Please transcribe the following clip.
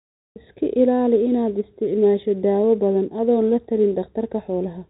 Iska ilaali inaad isticmaasho daawo badan adoon latalin dhakhtarka xoolaha.